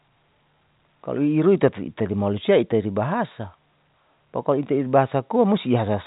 kalo irui tita itare manusia itare bahasa pokolo itet bahasa koa musi ihasa